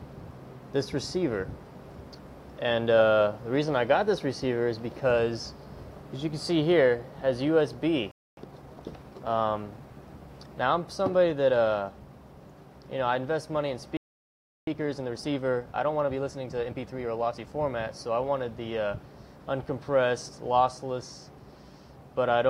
this receiver. And uh, the reason I got this receiver is because, as you can see here, has USB. Um, now I'm somebody that, uh, you know, I invest money in speakers and the receiver. I don't want to be listening to MP3 or a lossy format, so I wanted the uh, uncompressed, lossless. But I